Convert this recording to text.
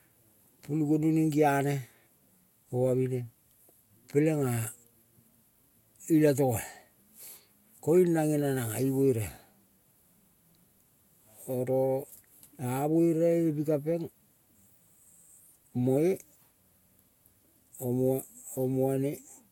Pulu gonu ning kiane komamine pelenga ilatogoa koiung nange nananga iverea oro a vereve be pikapeng moe o moane